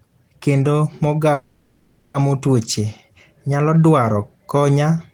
kendo mogamo tuoche nyalo dwaro konya